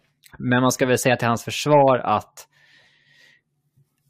men man ska väl säga till hans försvar att